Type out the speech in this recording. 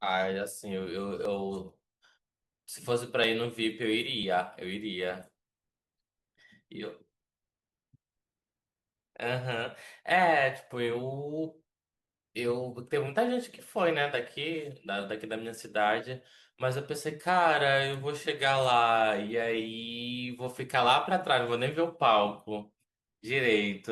Ai, assim, eu, eu, eu- se fosse pra ir no VIP, eu iria, eu iria. E Eu, aham. É, tipo, eu Eu tem muita gente que foi, né, daqui, da, daqui da minha cidade, mas eu pensei, cara, eu vou chegar lá e aí vou ficar lá pra trás, não vou nem ver o palco direito.